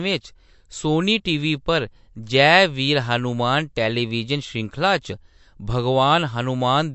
च Sony TV पर Jai Veer Hanuman television श्रृंखला च भगवान हनुमान